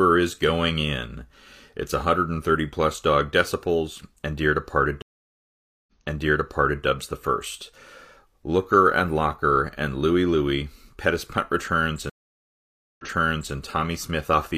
is going in. It's 130 plus dog decibels, and Dear Departed dubs the first. Looker and Locker and Louie Louie, Pettis punt returns, and Tommy Smith off the